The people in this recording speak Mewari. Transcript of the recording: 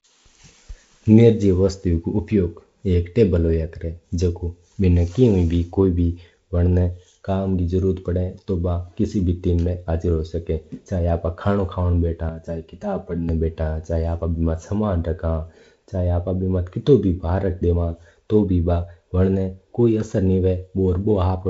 निर्जीव वस्तु रा उपयोग एक टेबल होया करा है जको बिना की भी कोई भी काम जरुरत पड़ा तो बिना इस्तेमाल कर सका है। चाय आपा खाना खावा तो काम आवा नास्ता करा तो बिना बो काम आवा। आपा पढन बैठा चाय आपा खाणो खावा चाय आपणो कोई काम करा तो काम आवा है। बिन माता किटु भी भार रख देवा तो भी बिनो कोई भी